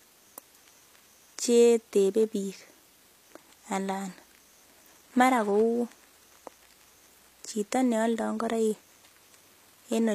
che tebe biik anan mara kou chito ne alda ngoroik en emet